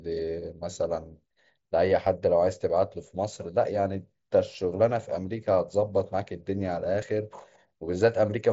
ل- مثلا لاي حد لو عايز تبعت له في مصر لا يعني انت الشغلانه في امريكا هتظبط معاك الدنيا على الاخر وبالذات امريكا